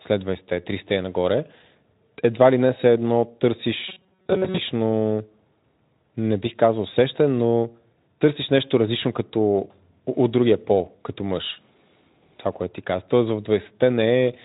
след 20-те, 30-те и нагоре, едва ли не се едно търсиш различно, не бих казал усещане, но търсиш нещо различно като от другия пол, като мъж. Това, което ти каза. Тоест в 20-те не е